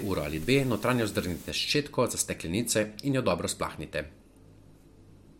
uro ali dve, notranjost zdrgnite s ščetko za steklenice in jo dobro splaknite.